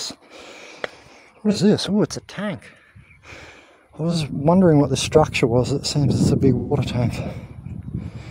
What is this? Oh, it's a tank. I was wondering what the structure was. It seems it's a big water tank.